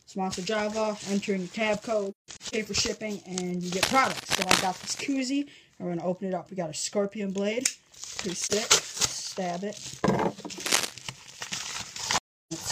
Monster Java, enter in your tab codes, pay for shipping, and you get products. So I got this koozie, and we're going to open it up. We got a scorpion blade, pretty sick, stab it. And let's